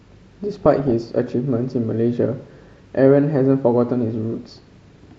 despite his achievements in Malaysia Aaron hasn't forgotten his roots